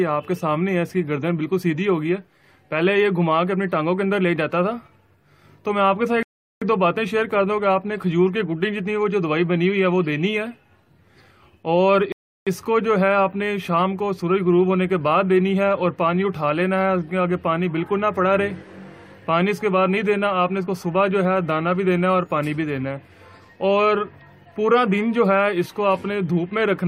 आपके सामने है इसकी गर्दन बिल्कुल सीधी हो गई है पहले ये घुमा के अपनी टांगों के अंदर ले जाता था तो मैं आपके साथ एक दो बातें शेयर कर दूँ कि आपने खजूर के गुड्डी जितनी वो जो दवाई बनी हुई है वो देनी है और इसको जो है आपने शाम को सूरज गुरूब होने के बाद देनी है और पानी उठा लेना है उसके आगे पानी बिल्कुल ना पड़ा रहे पानी इसके बाद नहीं देना आपने इसको सुबह जो है दाना भी देना है और पानी भी देना है और पूरा दिन जो है इसको आपने धूप में रखना